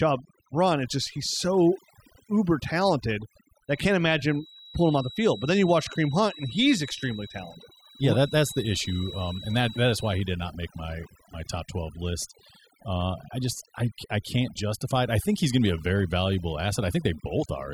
Chubb run, it's just he's so uber talented that can't imagine pulling him out the field. But then you watch Kareem Hunt, and he's extremely talented. Yeah, that, that's the issue, um, and that that is why he did not make my my top twelve list. Uh, I just I, I can't justify it. I think he's going to be a very valuable asset. I think they both are,